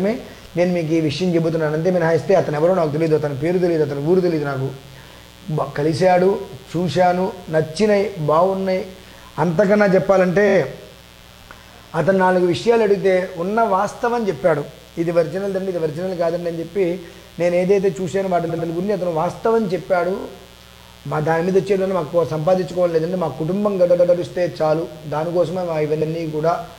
నేను మీకు ఈ విషయం చెబుతున్నాను అంతే మినహాయిస్తే అతను ఎవరో నాకు తెలియదు అతని పేరు తెలియదు అతని ఊరు తెలియదు నాకు కలిశాడు చూశాను నచ్చినాయి బాగున్నాయి అంతకన్నా చెప్పాలంటే అతను నాలుగు విషయాలు అడిగితే ఉన్న వాస్తవం చెప్పాడు ఇది ఒరిజినల్ దండి ఇది ఒరిజినల్ కాదండి అని చెప్పి నేను ఏదైతే చూశాను వాటి గురించి అతను వాస్తవం చెప్పాడు మా దాని మీద వచ్చేటువంటి మాకు సంపాదించుకోవడం లేదంటే మా కుటుంబం గడిస్తే చాలు దానికోసమే మా ఇవన్నీ కూడా